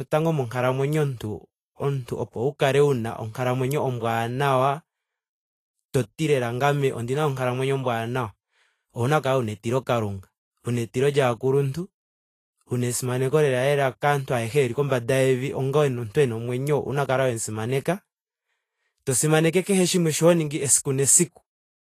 shotango monkalamwenyo omuntu. omuntu opo wu kale wuna onkalamwenyo ombwaanawa. toti lela ngame ondina onkalamwenyo ombwaanawa. owuna oku kala wuna etilo kalunga. wuna etilo lyaakuluntu. wuna esimaneko lela lela kaantu ayehe yeli kombanda yevi onga omuntu ena omwenyo owuna oku kala wemu simaneka. to simaneke kehe shimwesho ho ningi esiku nesiku.